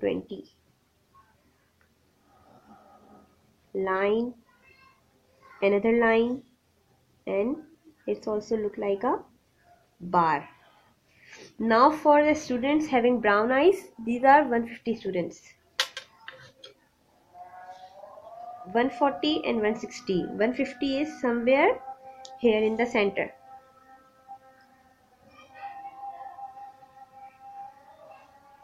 120 line another line and it's also look like a bar now for the students having brown eyes, these are 150 students. 140 and 160. 150 is somewhere here in the center.